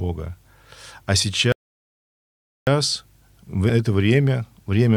Бога. А сейчас в это время время